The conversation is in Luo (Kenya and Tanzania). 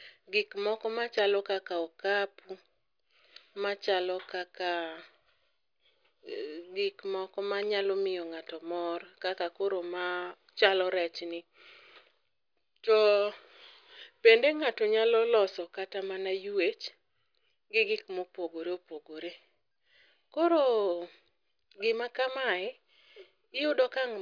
gik moko machalo kaka okapu, machalo kaka gik moko manyalo miyo ng'ato mor kaka koro machalo rech ni. To bende ng'ato nyalo loso kata mana ywech gi gik mopogore opogore. Koro gima kamae iyudo ka